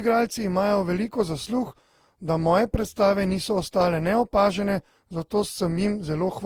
Soigralci imajo veliko zaslug, da moje predstave niso ostale neopažene, zato sem jim zelo